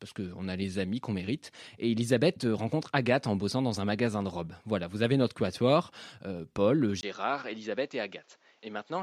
parce qu'on a les amis qu'on mérite. Et Elisabeth euh, rencontre Agathe en bossant dans un magasin de robes. Voilà, vous avez notre quatuor, euh, Paul, Gérard, Elisabeth et Agathe. Et maintenant,